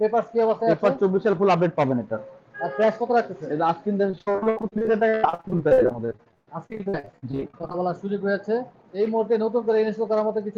কি অবস্থা paper full update পাবেন এটা আর প্রাইস কত রাখতেছে এটা আস্কিং লক্ষ হাজার টাকা আস্কিং প্রাইস এটা আমাদের আস্কিং প্রাইস জি কথা বলার সুযোগ রয়েছে এই মুহূর্তে নতুন করে ইনস্টল করার মতো কিছু